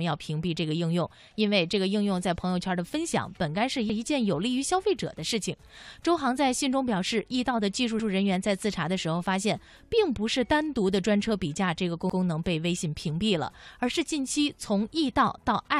要屏蔽这个应用，因为这个应用在朋友圈的分享本该是一件有利于消费者的事情。”周航在信中表示，易道的技术人员在自查的时候发现，并不是单独的专车比价这个功能被微信屏蔽了，而是近期从易道到